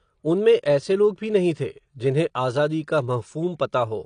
उनमें, ऐसे लोग भी नहीं थे, जिन्हें, आज़ादी का महफ़ूम पता हो